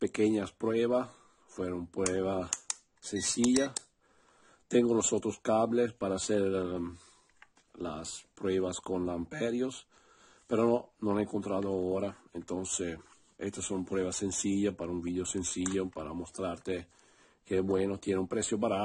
pequeñas pruebas, fueron pruebas sencillas. Tengo los otros cables para hacer um, las pruebas con amperios, pero no, no lo he encontrado ahora, entonces... Estas son pruebas sencillas para un video sencillo, para mostrarte que bueno, tiene un precio barato,